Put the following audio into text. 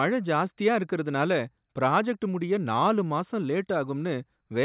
மழை ஜாஸ்தியா இருக்கறதுனால ப்ராஜெக்ட் முடிய நாலு மாசம் லேட் ஆகும்னு